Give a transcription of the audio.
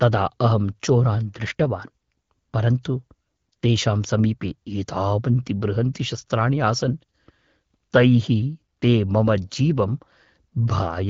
तदा अहं चोरान् दृष्टवान्, परन्तु तेषां समीपे एतावन्ति बृहन्ति शस्त्राणि आसन्, तैः ते मम जीवं